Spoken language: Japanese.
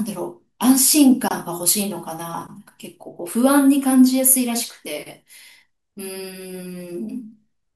んだろう。安心感が欲しいのかな。なんか結構こう不安に感じやすいらしくて。うーん、